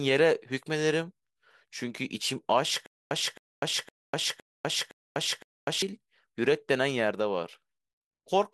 yere hükmederim. Çünkü içim aşk değil, yürek denen yerde var. Korkma